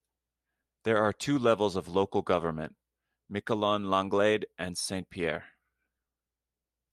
There are two levels of local government, Miquelon-Langlade and Saint-Pierre.